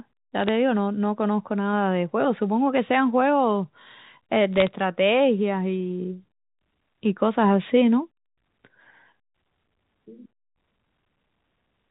Ya te digo, no, no conozco nada de juegos. Supongo que sean juegos eh, de estrategias y, y cosas así, ¿no?